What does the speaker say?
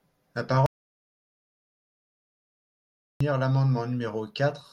La parole soutenir l’amendement numéro quatre